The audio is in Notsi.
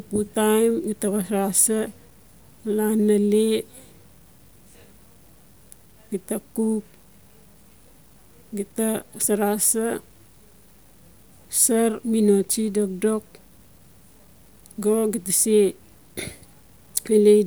pu taim u ta wasara sa la nale gita cook, gita wasara sa, sar mi no tsi dokdok go gita se ilai